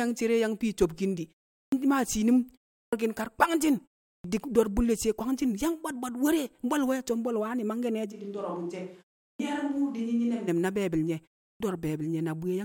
yang fii sobkin di̱, nyi̱ maa shiinum do̱rki̱n kar kwangshi̱n. di̱d do̱r bu̱lle̱ shiye yang bwad bwad were bwe̱l we̱, so̱ mbwe̱l wani mangke̱ ne̱e̱shɪ di̱ ndo̱ro̱ bu̱cce̱ Nyi̱ye̱ru̱mbu̱ di̱ nyi̱ nyi̱ ne̱m ne̱m na be̱e̱bi̱l nye̱. do̱r be̱e̱bi̱l nye̱, na bwi̱yẹ